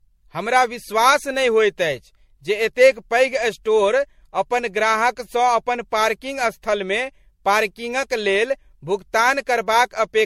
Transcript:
हमरा विश्वास नहि होयत अछि जे एतेक पैघ स्टोर अपन ग्राहकसँ अपन पार्किंग स्थलमे पार्किंगक लेल भुगतान करबाक